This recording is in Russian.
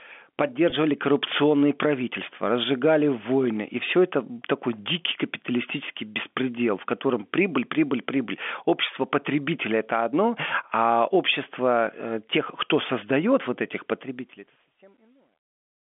поддерживали коррупционные правительства, разжигали войны. И все это такой дикий капиталистический беспредел, в котором прибыль, прибыль, прибыль. Общество потребителя это одно, а общество э, тех, кто создает вот этих потребителей, это совсем иное.